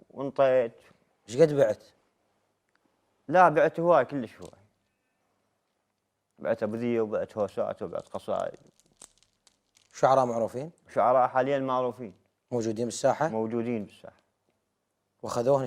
وانطيت شقد بعت؟ لا بعت هواي كلش هواي بعت ابذيه وبعت هوسات وبعت قصائد شعراء معروفين؟ شعراء حاليا معروفين موجودين بالساحه؟ موجودين بالساحه وخذوهن